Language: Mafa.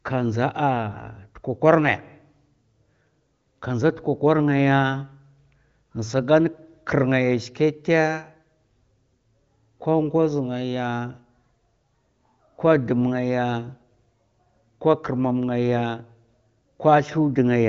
ka ndza'a ta kokwar ngaya. Ka ndza'a ta kokwar ngaya, nasa gan kir ngaya zhè kash kata ko ngoz ngaya, ko dum ngaya, ko kirmam ngaya, ko slud ngaya.